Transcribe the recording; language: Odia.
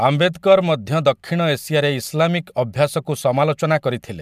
ଆମ୍ବେଦକର ମଧ୍ୟ ଦକ୍ଷିଣ ଏସିଆରେ ଇସ୍‌ଲାମିକ୍‌ ଅଭ୍ୟାସକୁ ସମାଲୋଚନା କରିଥିଲେ